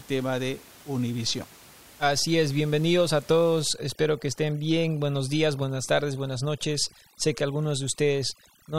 tema de Univisión. Así es, bienvenidos a todos, espero que estén bien, buenos días, buenas tardes, buenas noches. Sé que algunos de ustedes no